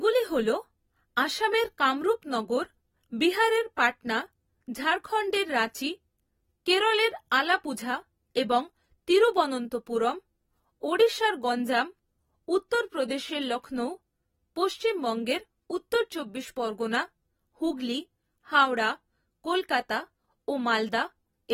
এগুলি হল আসামের কামরূপ নগর, বিহারের পাটনা, ঝাড়খন্ডের রাঁচি, কেরলের আলাপুঝা এবং তিরুবনন্তপুরম, ওড়িশার গঞ্জাম, উত্তর প্রদেশের লক্ষ্ণৌ, পশ্চিমবঙ্গের উত্তর চব্বিশশ পরগনা, হুগলী, হাওড়া, কলকাতা ও মালদা